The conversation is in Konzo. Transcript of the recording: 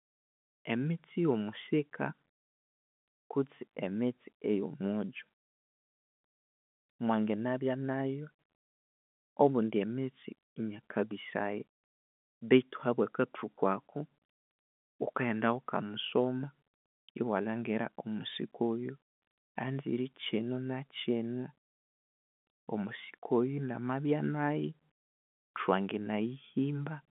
emitse eyo musika kutse emitse eyo mojo mwangenabya nayu obundi emitse inakabisayu beithu habwa akathuku aku ghukaghenda ghukamusoma ewalhangira omusika oyo amzire kinu na kinu omusika oyu namabya nayu thwanginaghihimba